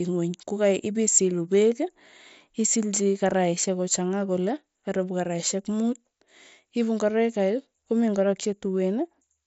ingweny. kokaipisilu peek, karaishek mut, isilchi karaishek kochanga kole, karipu karaishek mut. iipu ngoroik kei komii ngoroik chetuen,